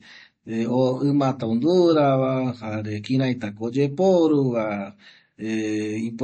imata ondurava jare kiraitakooyeporuva ipuere